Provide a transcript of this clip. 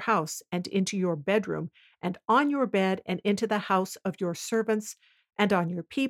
house and into your bedroom, and on your bed and into the house of your servants, and on your